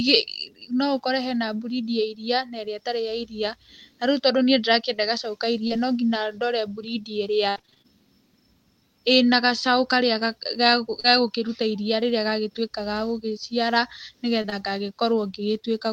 no ũkore hena breed ya iria na ĩrĩa ĩtarĩ ya iria. Na rĩu tondũ niĩ ndĩrakĩenda gacaũ ka iria no nginya ndore breed ĩrĩa ĩna gacaũ karĩa gegũkĩruta iria rĩrĩa gagĩtuĩka gagũgĩciara nĩgetha ngagĩkorwo ngĩgĩtuĩka